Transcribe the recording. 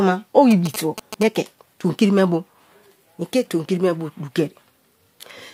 ma owu ibi tubo me ke tom kri me bu dikie